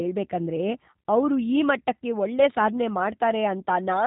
ಹೇಳ್ಬೇಕಂದ್ರೆ, ಅವ್ರು ಈ ಮಟ್ಟಕ್ಕೆ ಒಳ್ಳೆ ಸಾಧ್ನೆ ಮಾಡ್ತಾರೆ ಅಂತ ನಾನ್